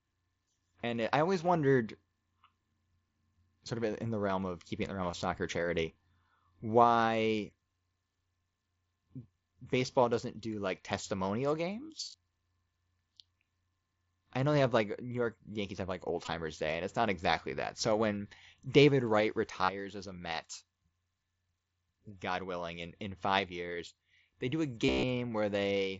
And it, I always wondered, sort of in the realm of keeping it in the realm of soccer charity, why baseball doesn't do like testimonial games. I know they have like New York Yankees have like Old Timers Day, and it's not exactly that. So when David Wright retires as a Met, God willing, in in five years, they do a game where they,